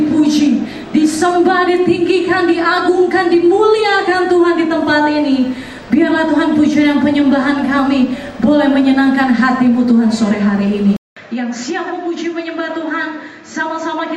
ini. Biarlah Tuhan pujian dan penyembahan kami boleh menyenangkan hatimu Tuhan sore hari ini. Yang siap memuji menyembah Tuhan, sama-sama